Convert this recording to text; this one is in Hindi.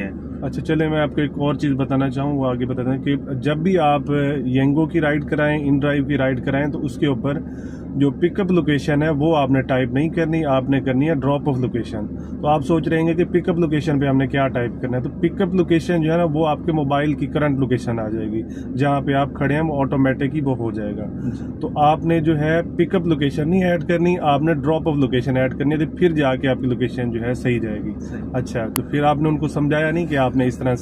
हैं अच्छा चले मैं आपको एक और चीज़ बताना चाहूँ वो आगे बता दें कि जब भी आप येंगो की राइड कराएं इन ड्राइव की राइड कराएं तो उसके ऊपर जो पिकअप लोकेशन है वो आपने टाइप नहीं करनी आपने करनी है ड्रॉप ऑफ लोकेशन तो आप सोच रहे हैं कि पिकअप लोकेशन पे हमने क्या टाइप करना है तो पिकअप लोकेशन जो है ना वो आपके मोबाइल की करंट लोकेशन आ जाएगी जहाँ पे आप खड़े हैं वो ऑटोमेटिक ही वो हो जाएगा तो आपने जो है पिकअप लोकेशन नहीं ऐड करनी आपने ड्रॉप ऑफ लोकेशन ऐड करनी है तो फिर जाके आपकी लोकेशन जो है सही जाएगी अच्छा तो फिर आपने उनको समझाया नहीं कि आप आपने इस तरह